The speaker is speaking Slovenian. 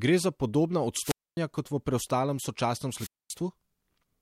Gre za podobna odstopanja kot v preostalem sočasnem slikarstvu?